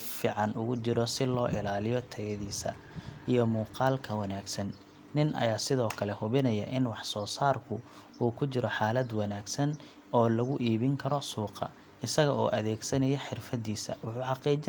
fiican ugu jiro si loo ilaaliyo tayadiisa iyo muuqaalka wanaagsan. Nin ayaa sidoo kale hubinaya in wax soo saarku uu ku jiro xaalad wanaagsan oo lagu iibin karo suuqa. Isaga oo adeegsanaya xirfadiisa, wuxuu xaqiijinayaa